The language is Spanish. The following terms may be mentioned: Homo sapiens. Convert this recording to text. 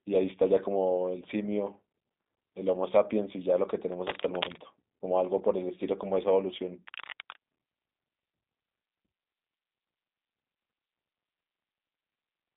Y ahí está ya como el simio, el Homo sapiens y ya lo que tenemos hasta el momento. Como algo por el estilo, como esa evolución.